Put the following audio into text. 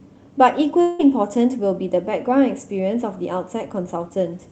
but equally important will be the background experience of the outside consultant